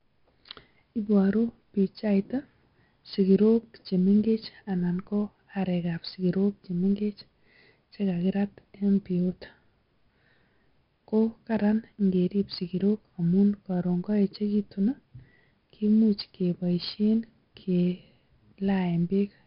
Iboru pichait sigirokche mengech anan ko arekab sigirok che mengech che kagirat en pii yuto. Ko karan ngerib sigirok amun koron koyechekitun kemuch kiboisien kelaaen beek